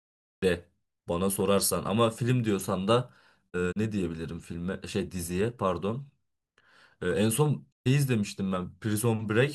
düzeyde bana sorarsan. Ama film diyorsan da e, ne diyebilirim filme şey diziye pardon. E, en son şey izlemiştim ben Prison Break.